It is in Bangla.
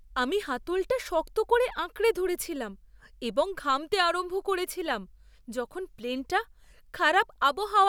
আমি হাতলটা শক্ত করে আঁকড়ে ধরেছিলাম এবং ঘামতে আরম্ভ করেছিলাম যখন প্লেনটা খারাপ আবহাওয়ার